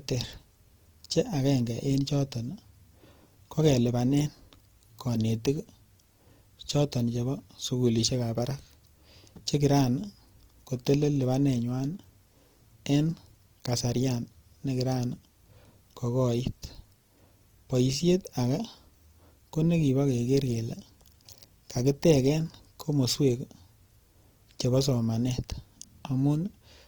teter che akengen en choton ii ko kelipanen kanetik ii choton chebo sukulisiekab barak che kiran kotelel lipanenywan en kasarian ne kiran kokoit, boisiet ake ko nekibo keker kele kakiteken komoswek ii chebo somanet amun ii,